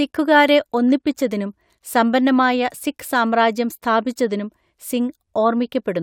സിഖുകാരെ ഒന്നിപ്പിച്ചതിനും സമ്പന്നമായ സിഖ് സാമ്രാജ്യം സ്ഥാപിച്ചതിനും സിംഗ് ഓർമ്മിക്കപ്പെടുന്നു.